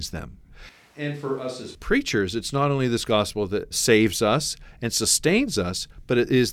them. And for us as preachers, it's not only this gospel that saves us and sustains us, but it is